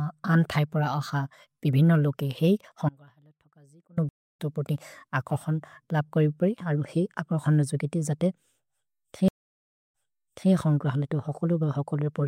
थैपर अख बिभिन लोके हेइ कुनु बस्तो पोति अकर्खने लप्करिउपरि, अरु हेइ अकर्खने जति जते हेइ होन्गर्हलेतो हकोलु ग हकलेर्